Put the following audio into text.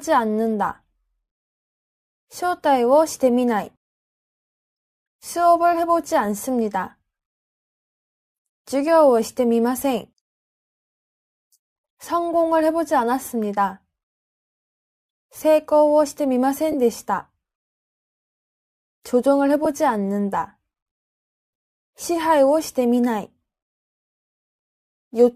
않는다. 쇼타이오 시데미나이. 수업을 해보지 않습니다. 주교오 시데미마생. 성공을 해보지 않았습니다. 세거오 시데미마센 데시다. 조종을 해보지 않는다. 支配をしてみない。요